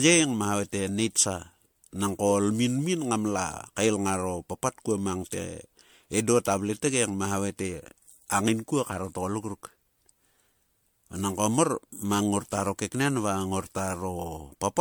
Lakyei ngma havae te neitsa. Nangko lminlmin ngam la kael ngaro papat kuo mang te. edo ta vle tokhe. ngma havae te a ngainkuo karo tgolukruk. Vnangko mor. mang ngorta ro keknen va ngorta ro papat.